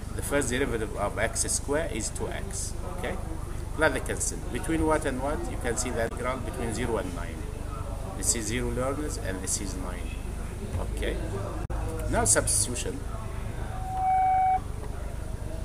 the first derivative of x squared is 2x okay plus the constant between what and what you can see the integral between 0 and 9 this is 0 learners and this is 9 okay now substitution